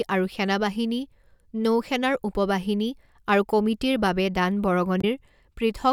আৰু সেনাবাহিনী নৌ সেনাৰ উপবাহিনী আৰু কমিটীৰ বাবে দান বৰঙণিৰ পৃথক